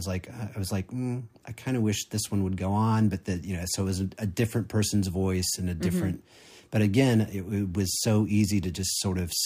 like uh, i was like mm, i kind of wish this one would go on but that you know so it was a, a, different person's voice and a mm-hmm. different mm-hmm. but again it, it, was so easy to just sort of